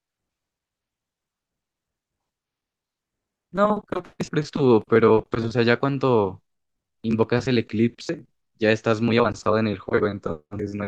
No, creo que siempre estuvo, pero pues, o sea, ya cuando invocas el eclipse, ya estás muy avanzado en el juego, entonces no